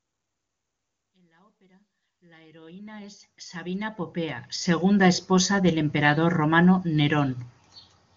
En la ópera, la heroína es Sabina Popea, segunda esposa del Emperador romano Nerón.